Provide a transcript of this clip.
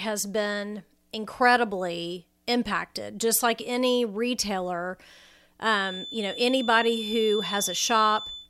has been incredibly impacted, just like any retailer. Um, you know, anybody who has a shop,